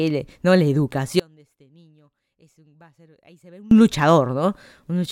ve ¿no? la educación un luchador, ¿no? un